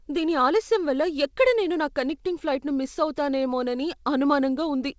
దీని ఆలస్యం వల్ల ఎక్కడ నేను నా కనెక్టింగ్ ఫ్లైట్ను మిస్ అవుతానేమోనని అనుమానంగా ఉంది.